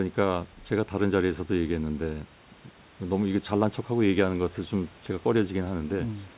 그러니까 제가 다른 자리에서도 얘기했는데 너무 이게 잘난 척하고 얘기하는 것 같아서 좀 제가 꺼려지긴 하는데 음.